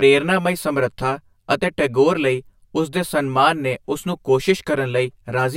ਪ੍ਰੇਰਨਾਮਈ ਸਮਰੱਥਾ ਅਤੇ ਟੈਗੋਰ ਲਈ ਉਸ ਦੇ ਸਨਮਾਨ ਨੇ ਉਸ ਨੂੰ ਕੋਸ਼ਿਸ਼ ਕਰਨ ਲਈ ਰਾਜ਼ੀ